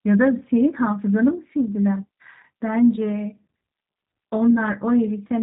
Ya da senin hafızanı mı sildiler? Bence onlar o evi sen